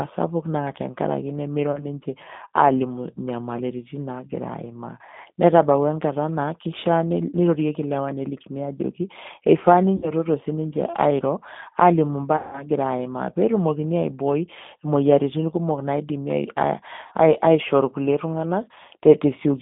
sapuk naa teng'araki nemeiro ninche aalimu inyamalirritn naagira aimaa, netabauwa enkata naa keishaa neirorieki lewa nelikini aajoki eifaa neinyototo sii ninche airo aalimu imbaa naagira aimaa peetumokini aiboooi inyamalirritin naidim aishoo lkule tung'anak te